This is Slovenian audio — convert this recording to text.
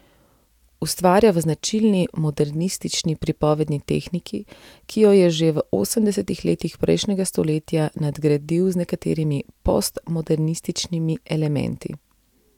Ustvarja v značilni modernistični pripovedni tehniki, ki jo je že v osemdesetih letih prejšnjega stoletja nadgradil z nekaterimi postmodernističnimi elementi.